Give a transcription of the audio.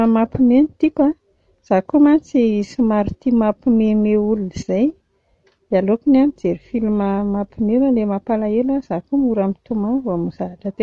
mampiomehy no tiako a izaho koa mantsy somary tia mampiomehimehy olona izay dia aleoko ny ahy mijery film mampiomehy fa ilay mampalahelo a izaho koa mora mitomany raha vao zavatra